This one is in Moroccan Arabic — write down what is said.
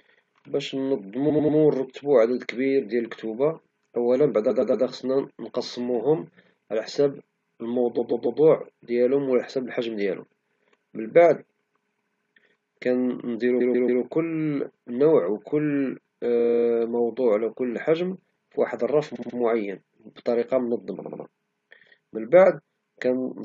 باش نظمو ونرتبو عدد كبير ديال الكتب خصنا نقسمهم على حساب الموضوع والحجم ديالهم من بعد كنديرو كل نوع وكل موضوع وكل حجم فواحد الرف معين بطريقة منظمة، من بعد